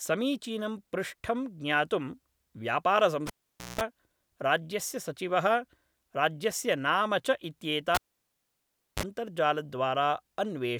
समीचीनं पृष्ठं ज्ञातुं 'व्यापारसंस्थाः', 'राज्यस्य सचिवः', राज्यस्य नाम च इत्येतान् अन्तर्जालद्वारा अन्वेषय।